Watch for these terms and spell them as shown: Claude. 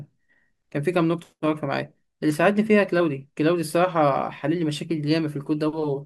كان في كام نقطه واقفه معايا اللي ساعدني فيها كلاودي كلاودي الصراحه حل لي مشاكل ياما في الكود ده